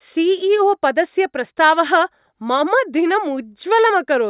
CEO. पदस्य प्रस्तावः मम दिनम् उज्ज्वलं अकरोत्।